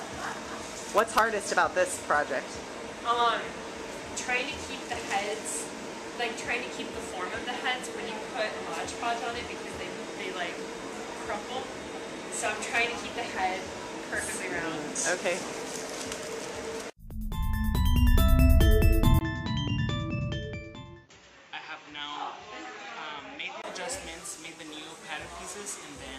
What's hardest about this project? Um, trying to keep the heads, like trying to keep the form of the heads when you put Mod Podge on it because they, they like crumple. So I'm trying to keep the head perfectly round. Okay.